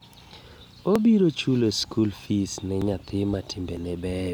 Obiro chulo skul fis ne nyathi matimbe ne beyo.